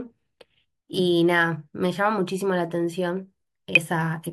Y nada, me llama muchísimo la atención empresa